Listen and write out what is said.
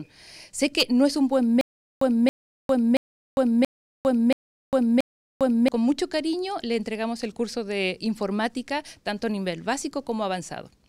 Sé que no es un buen con mucho cariño le entregamos el curso de informática, tanto a nivel básico como avanzado.